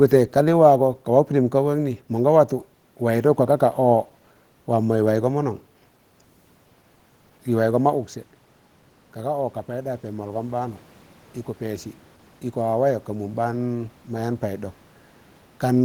kụrgụtẹ ga lị wagọ ka wak pịrịm ga waknị mọn gawatụ waịdụkkọ ka ka ọ wam mọị waịgọ mọnọm yị waịgọ ma ụksẹ, kaga ọ ka paịdayị pẹm mọlgọn ɓaanụ ịkọ pẹsị ịkọ wa wayọ ka mụm ɓaan ma yaan payị ɗọk kan